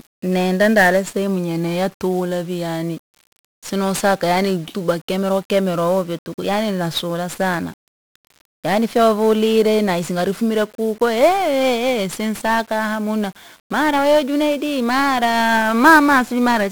nenda ndale sehemu yene yatula vii yaani, sinosaka yaani tuba kemerwa kemerwa hovyo tuku, yaani nasula sana. Yaani fyauve ulire naisinga rifumire kuko ye- ye- yesinasaka hamuna, mara we junaidi mara mama sijui mara